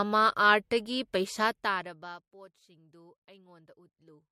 ꯑꯥꯔꯠꯇꯒꯤ ꯄꯩꯁꯥ ꯇꯥꯔꯕ ꯄꯣꯠꯁꯤꯡꯗꯨ ꯑꯩꯉꯣꯟꯗ ꯎꯠꯂꯨ꯫